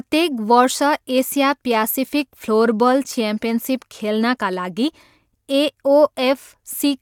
प्रत्येक वर्ष Asia Pacific floorball championship खेल्नाका लागि एओएफसीका